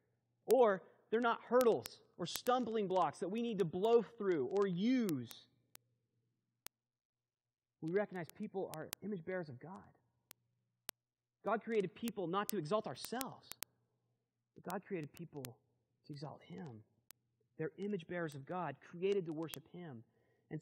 Or they're not hurdles or stumbling blocks that we need to blow through or use. We recognize people are image bearers of God. God created people not to exalt ourselves, but God created people to exalt Him. They're image bearers of God, created to worship Him. And